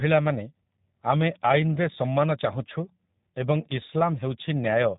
ମହିଳାମାନେ 'ଆମେ ଆଇନ୍‌ରେ ସମ୍ମାନ ଚାହୁଁଛୁ' ଏବଂ 'ଇସ୍ଲାମ୍ ହେଉଛି ନ୍ୟାୟ'